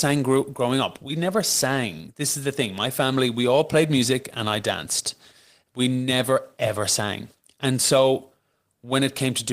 sang growing up. We never sang. This is the thing. My family, we all played music and I danced. We never, ever sang. And so when it came to